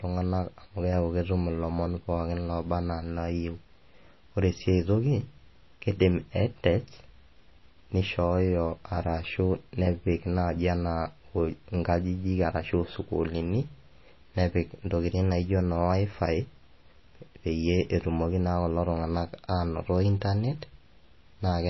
tunganak. amu keeku ketum ilomon pookin oba anaa inaayieu, ore sii aetoki, kidim edtech nishooyo arashu, nepik naaji anaa nkajijik arashu isukuulini, nepik intokitin naijo noo wifi peyie etumoki naa kulo tunganak aanotito internet naa